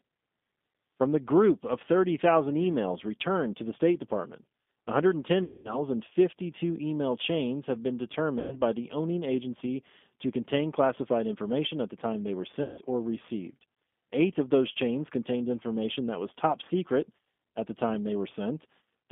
From the group of 30,000 emails returned to the State Department, 110 and 52 email chains have been determined by the owning agency to contain classified information at the time they were sent or received. Eight of those chains contained information that was top secret at the time they were sent.